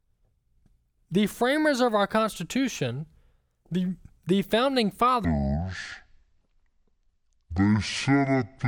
The framers of our Constitution, the, the founding fathers, they set up